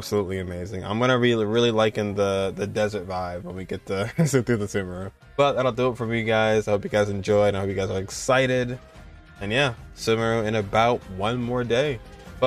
absolutely amazing. I'm gonna be really liking the, the desert vibe when we get to sit through the Sumeru. But that'll do it for me, guys. I hope you guys enjoyed. I hope you guys are excited. And yeah, Sumeru in about one more day.